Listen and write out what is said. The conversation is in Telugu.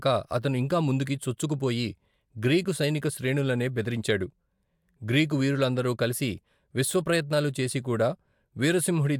అతను ఇంకా ముందుకు చొచ్చుకు పోయి గ్రీకు సైనిక శ్రేణులనే భెదిరించాడు, గ్రీకు వీరులందరూ కలిసి విశ్వప్రయత్నాలు చేసికూడా వీరసింహుడి